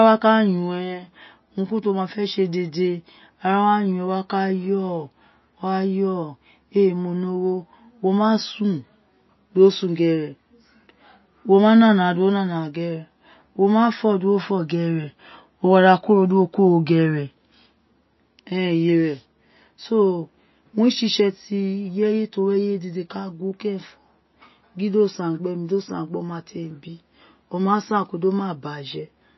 wa ka yonwe uiun ku urun ti uwo ma fe tsi ee dede ara wa yon we wo wa kayo wayao ee mo ni ogho woma sun di wo sun gere wo mana na ara do uwo na ara gere wo ma fo di wo fo gere wo ma da kulworo woku wori gene eren eye ren owin re si itse inye ti o wi eyene dede ka gu wo kerenfo gin do san gbemi di o sen gbi oma temi bi o ma san kuro do ma baje